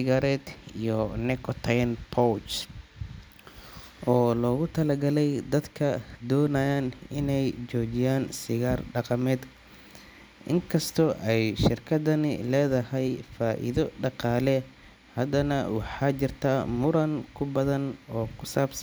e-cigarettes iyo nicotine pouches oo loogu talagalay dadka doonaya inay joojiyaan sigaarka dhaqameed. Inkastoo ay shirkaddani leedahay faa’iido dhaqaale, haddana waxaa jirta muran badan oo ku saabsan